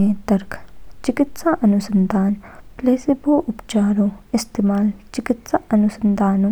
तर्क, चिकित्सा अनुसंधान प्लेसीबो उपचारऊ इस्तेमाल चिकित्सा अनुसंधानऊ